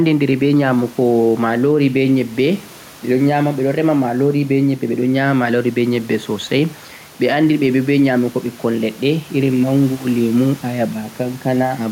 andidiri be nyamugo malori be nyebbe, ɓe ɗon nyama, ɓe ɗon rema malori be nyebbe sosai, ɓe andi ɓe bo be nyamugo ɓikkon leɗɗe irin mango, lemu ayaba, kankana,